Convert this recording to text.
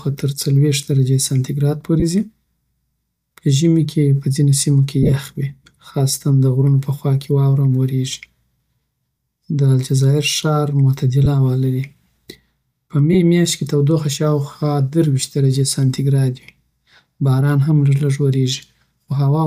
تر څلوېښت درجې سانتي ګراد پورته ځی په ژمی کې، په ځینو سیمو کې یخ وي، خاصتاً د غرونو په خوا کې واوره هم وریږي. د الجزیر ښار، معتدله هوا لري. په می میاشت کې تودوخه شاوخوا درویشت درجې سانتي ګراد وي. باران هم لږ لږ وریږي، خو هوا